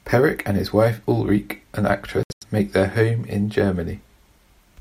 Perick and his wife Ulrike, an actress, make their home in Germany.